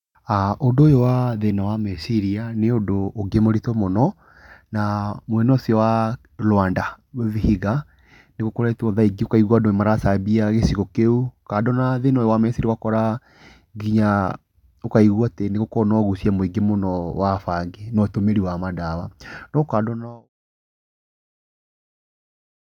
Ũndũ ũyũ wa thĩna wa meciria nĩ ũndũ ũngĩ mũritũ mũno, na mwena ũcio wa Luanda, Vihiga, nĩ gũkoretwo thaa ingĩ, ũkaigua andũ nĩ maracambia gĩcigo kĩu, kando na thĩna ũyũ wa meciria ũgakora atĩ, ũkaigua nĩ gũkoragwo na ũgucia mũingĩ mũno wa bangi, na ũtũmĩri wa mandawa. Na ũkona nĩ harĩ na gĩcunjĩ